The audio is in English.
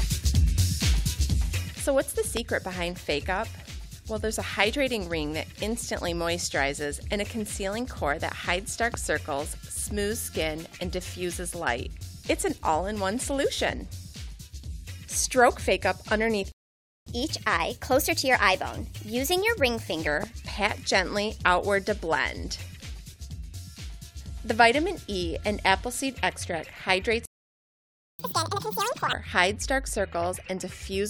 So, what's the secret behind Fake Up? Well, there's a hydrating ring that instantly moisturizes and a concealing core that hides dark circles, smooths skin, and diffuses light. It's an all in one solution. Stroke fake up underneath each eye, closer to your eye bone. Using your ring finger, pat gently outward to blend. The vitamin E and apple seed extract hydrates the skin and the concealing core hides dark circles and diffuses